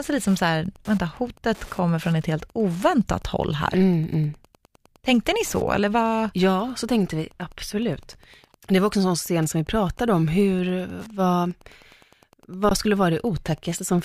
det lite som så här, vänta, hotet kommer från ett helt oväntat håll här. Mm, mm. Tänkte ni så, eller vad? Ja, så tänkte vi, absolut. Det var också en sån scen som vi pratade om, hur, vad, vad skulle vara det otäckaste som